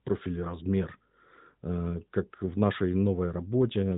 профиль размер, э, как в нашей новой работе,